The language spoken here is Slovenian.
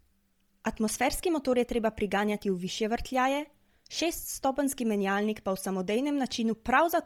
Atmosferski motor je treba priganjati v višje vrtljaje, šeststopenjski menjalnik pa v samodejnem načinu prav